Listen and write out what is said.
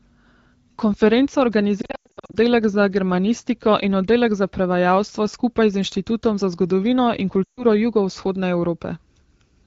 Konferenco organizirata oddelek za germanistiko in oddelek za prevajalstvo skupaj z Inštitutom za zgodovino in kulturo Jugovzhodne Evrope.